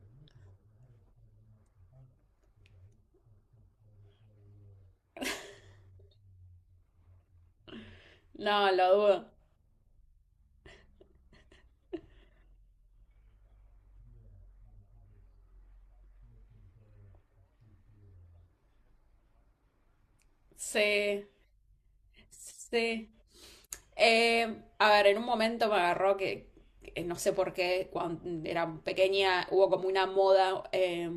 No, lo dudo. Sí, sí. Eh, a ver, en un momento me agarró que, que no sé por qué, cuando era pequeña, hubo como una moda eh,